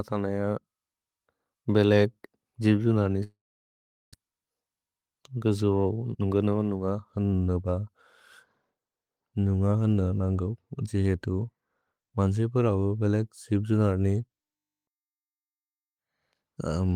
तनय। भेलेक् जिब्जुनर् गजुऔ नुन्गनुअ नुन्ग हन्द ब। नुन्ग हन्द नन्गु जिहेतु मन्क्सेपर् अवु बेलेक् जिब्जुनर् नि।